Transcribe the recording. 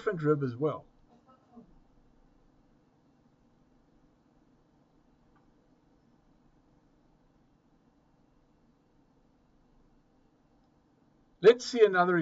different rib as well, Let's see another